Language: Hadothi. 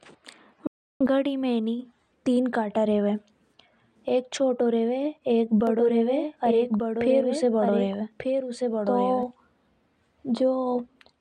घडी में तीन काटा रेवे एक छोटा ओर एक बड़ा ओर एक सबसे बड़ा रेवे है। ये